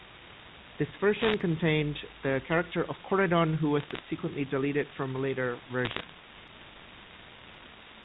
This version contained the character of Coridon who was subsequently deleted from later versions.